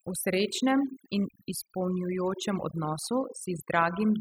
V srečnem in izpolnjujočem odnosu si z dragim